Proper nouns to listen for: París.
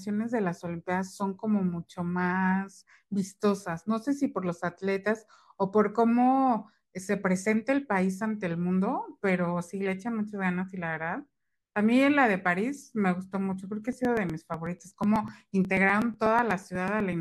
de las Olimpiadas son como mucho más vistosas. No sé si por los atletas o por cómo se presenta el país ante el mundo, pero sí le echan muchas ganas y la verdad. A mí en la de París me gustó mucho, creo que ha sido de mis favoritas. Cómo integraron toda la ciudad a la